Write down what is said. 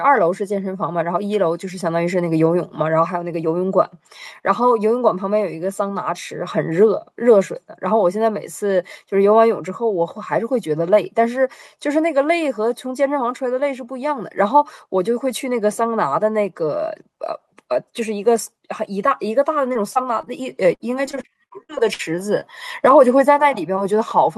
二楼是健身房嘛，然后一楼就是相当于是那个游泳嘛，然后还有那个游泳馆，然后游泳馆旁边有一个桑拿池，很热，热水的。然后我现在每次就是游完泳之后，我会还是会觉得累，但是就是那个累和从健身房出来的累是不一样的。然后我就会去那个桑拿的那个呃呃，就是一个一大一个大的那种桑拿，的，一呃应该就是那种热的池子，然后我就会在那里边，我觉得好